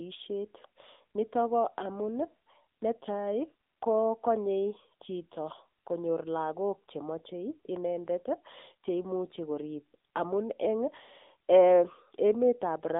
sikishet nito ko amun netai kokonyei chito konyor lakok chemochei inendet cheimuchi korib amun eng' emetab ra